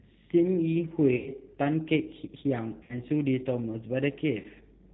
SIM Yi Hui Tan Kek Hiang and Sudhir Thomas Vadaketh